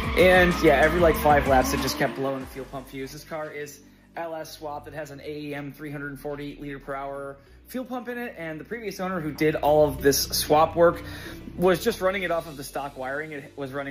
and yeah, every like five laps, it just kept blowing the fuel pump fuse. This car is LS swap that has an AEM 340 liter per hour fuel pump in it. And the previous owner who did all of this swap work was just running it off of the stock wiring. It was running